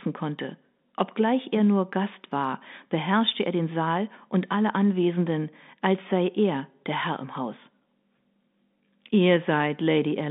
konnte. Obgleich er nur Gast war, beherrschte er den Saal und alle Anwesenden, als sei er der Herr im Haus. Ihr seid Lady